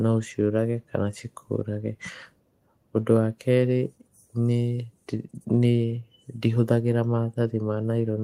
no ũciũrage kana cikũrage. Ũndũ wa kerĩ nĩ ndihũthagĩra maratathi ma naironi.